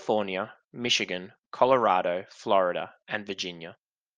California, Michigan, Colorado, Florida and Virginia.